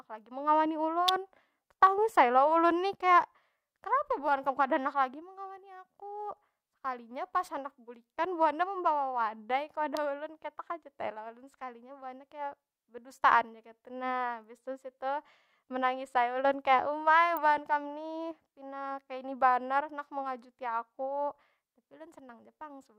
handak lagi mengawani ulun. Tetangis ai lo ulun ni kaya, kenapa buhan kam kada handak lagi mengawani aku? Sekalinya pas handak bulikan buhannya membawa wadai ke wadah ulun, kaya tekajut ai lo ulun. Sekalinya buhannya kaya bedustaan ja kaytu nah. Habis tu situ, menangis ai ulun kaya, uma ai buhan kam ni pina kaini banar handak mengajuti aku. Tapi ulun senang ja pang